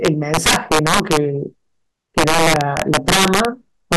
el mensaje, ¿no? Que, que da la, la trama,